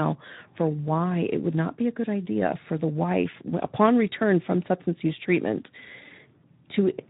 for why it would not be a good idea for the wife, upon return from substance use treatment, to